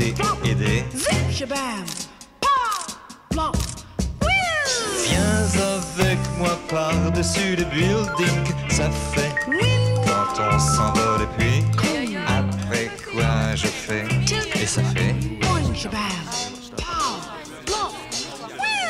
des et des Viens avec moi par-dessus le building, ça fait quand on s'envole et puis après quoi je fais et ça fait